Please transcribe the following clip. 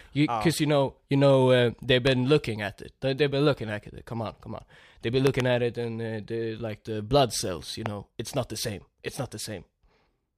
Because you, oh. you know, you know uh, they've been looking at it, they've been looking at it, come on, come on. They've been looking at it and uh, the, like the blood cells, you know, it's not the same, it's not the same.